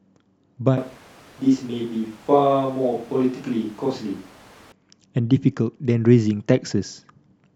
but this may be far more politically costly and difficult than raising taxes